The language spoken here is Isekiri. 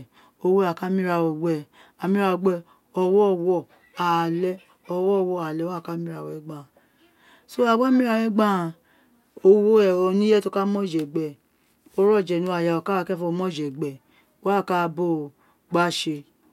owi uwe aka mu irawo gbéè a mu irawo gba ọwọwọ àle ọwọwọ àle wẹrẹ aka mu irawọ wé gbe aghan so a gba mu irawọ wé gbe aghan o wu wẹ o ni irẹye ti o ka mu ojẹ gbéè ora ojẹ nị uwe aya ro ka da kẹrẹnfọ mu ọjẹ gbé were o ka wa ba uwo gba sé